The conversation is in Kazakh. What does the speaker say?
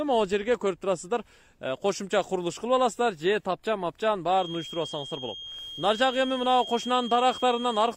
могу жерге көрүп турасыздар кошумча курулуш кылып аласыздар же тапчан мапчан баарын уюштуруп алсаңыздар болот нар жагы эми мына кошунанын дарактарынан арыктан